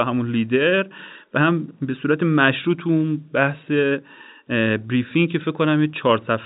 همون لیدر و هم به صورت مشروط اون بحث بریفینگ که فکر کنم یه چهار